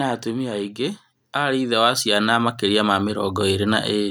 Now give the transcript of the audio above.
na atumia aingĩ, arĩ ithe wa ciana makĩria ma mĩrongo ĩrĩ na ĩrĩ